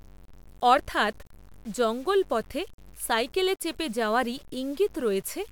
অর্থাত্ জঙ্গলপথে সাইকেলে চেপে যাওয়ারই, ঈঙ্গিত রয়েছে,